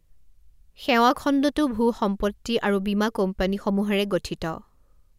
সেৱা খণ্ডটো ভূ সম্পত্তি আৰু বীমা কোম্পানীসমূহেৰে গঠিত।